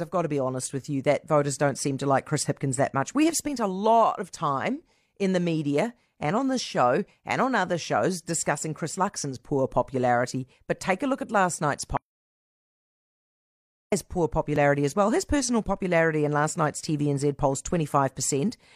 I've got to be honest with you, that voters don't seem to like Chris Hipkins that much. We have spent a lot of time in the media and on this show and on other shows discussing Chris Luxon's poor popularity. But take a look at last night's poll, has poor popularity as well. His personal popularity in last night's TVNZ polls 25%,